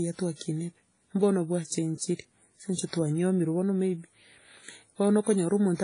twakinete, mbono bwanchechire, ase eng'encho twanywomirwe bono maybe, bono okonyora omonto